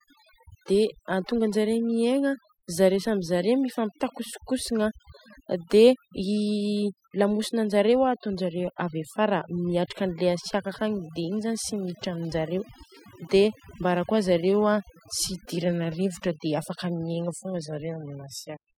dia ahatonga anjareo miegna zareo samby zareo mifampitakosikosigna an, dia i lamosinanjareo atônjareo avy afara miatrika anle hatsiaka akagny dia igny zany ts miditra aminjareo. Dia mbarakôa zareo an tsy hidirana rivotra dia afaka miegna fogna zareo aminatsiaka.